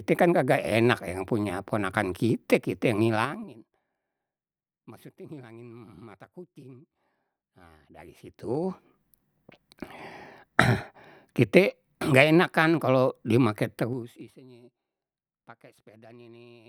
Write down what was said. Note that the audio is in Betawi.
kita kan kagak enak yang punya ponakan kite, kite yang ngilangin, maksudnye ngilangin mata kucing. Nah dari situ kite nggak enak kan kalau die make terus istilahnye pake sepedanye ni